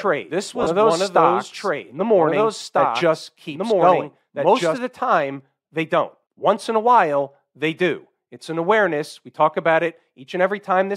way this was one of those trades, one of those stocks in the morning that just keeps going. Most of the time, they don't. Once in a while, they do. It's an awareness. We talk about it each and every time this